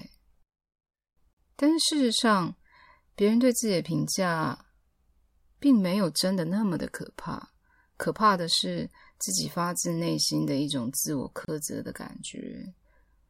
但是事实上，别人对自己的评价，并没有真的那么的可怕。可怕的是自己发自内心的一种自我苛责的感觉，